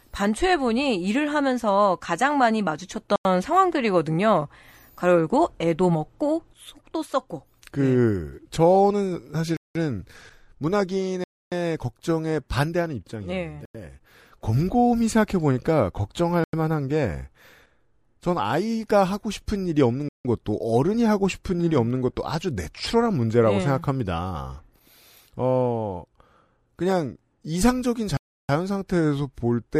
반추해보니 일을 하면서 가장 많이 마주쳤던 상황들이거든요. 가로 열고 애도 먹고 속도 썼고 그 네. 저는 사실은 문학인의 걱정에 반대하는 입장이었는데 네. 곰곰이 생각해 보니까 걱정할 만한 게전 아이가 하고 싶은 일이 없는 것도 어른이 하고 싶은 일이 음. 없는 것도 아주 내추럴한 문제라고 네. 생각합니다. 어 그냥 이상적인 자연 상태에서 볼 때